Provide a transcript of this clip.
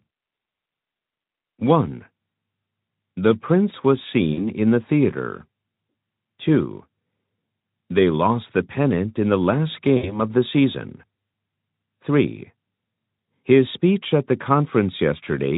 1. The prince was seen in the theater. 2. They lost the pennant in the last game of the season. 3. His speech at the conference yesterday